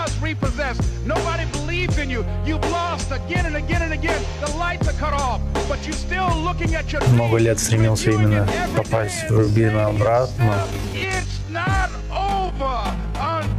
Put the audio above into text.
car's repossessed. Nobody believes in you. You've lost again and again and again. The lights are cut off, but you're still looking at your... Много лет стремился именно попасть в Рубин обратно. It's not over until